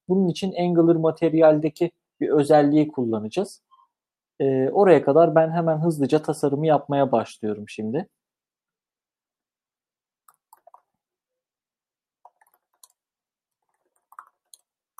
Bunun için Angular materyaldeki bir özelliği kullanacağız. E, oraya kadar ben hemen hızlıca tasarımı yapmaya başlıyorum şimdi.